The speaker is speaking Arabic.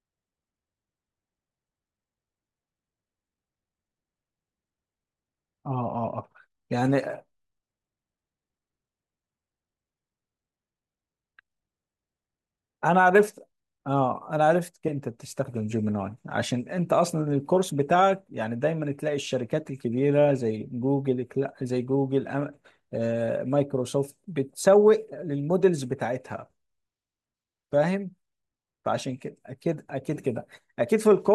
اه اه اه يعني انا عرفت اه انا عرفت كده انت بتستخدم جيميناي عشان انت اصلا الكورس بتاعك يعني دايما تلاقي الشركات الكبيره زي جوجل كلا- زي جوجل أم- آه، مايكروسوفت بتسوق للمودلز بتاعتها فاهم فعشان كده اكيد اكيد كده اكيد في